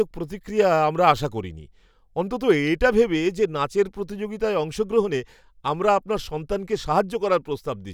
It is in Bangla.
প্রতিক্রিয়া আমরা আশা করিনি, অন্তত এটা ভেবে যে নাচের প্রতিযোগিতায় অংশগ্রহণে আমরা আপনার সন্তানকে সাহায্য করার প্রস্তাব